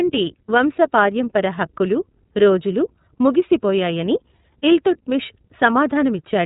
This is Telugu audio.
వంశ పారంపర్య హక్కులు రోజులు ముగిసిపోయాయని ఇల్తుట్మిష్ సమాధానమిచ్చాడు.